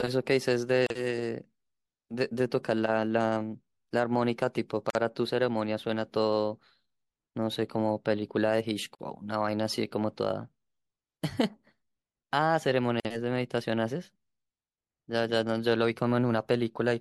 eso que dices de, de, de tocar la, la, la armónica tipo para tu ceremonia suena todo, no sé, como película de Hitchcock, una vaina así como toda... Ah, ceremonias de meditación haces. Ya, ya, no, yo lo vi como en una película y